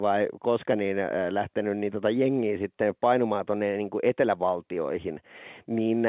vai koska niin äh, lähtenyt niin tota jengiä sitten painumaan tuonne niin etelävaltioihin, niin